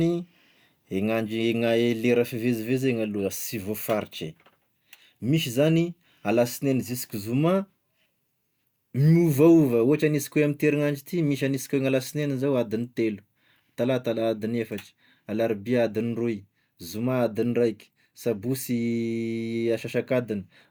de gn'andro, e na- gny lera fivezivezena aloha sy voafaritry e, misy zany alasinainy ziska zoma, miovaova ohatra hanesika hoe amty herinandro ty misy hanesika gn'alasinainy zao adiny telo, talata al- adiny efatry, alarobia adiny roy, zoma adiny raiky, sabosy asasakadiny